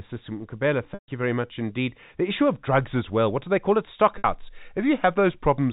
system. Mkabela, thank you very much indeed. The issue of drugs as well. What do they call it? Stockouts. If you have those problems,